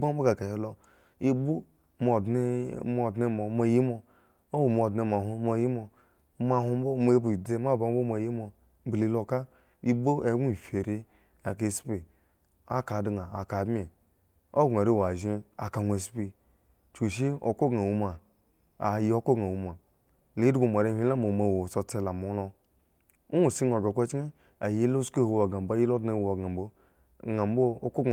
Kpo mbo ekaka hebo ibu moa ondne e moa ondne moa moa yi mo owo moa ondne mahwon moa yimo ma hwon mbo mo ba idzi ba mbo moa moa yimo o ngli l ka ibu e gŋo iphi ae eka tspi aka daŋ aka bm wo gŋo ae wo azhen aka ŋwo tspi chukusi okhro kaŋ wo ma ayi okhro kaŋ woma le edhgou moarehwin ba moa wo tsotse la moa lo. ŋwo shi nha ghre okhro chiiki a yi la usku hi wo kaŋ mbo yila ondne he wo kaŋ mbo nha mbo okho gŋo